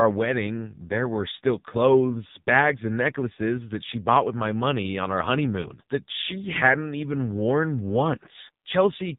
our wedding, there were still clothes, bags, and necklaces that she bought with my money on our honeymoon that she hadn't even worn once. Chelsea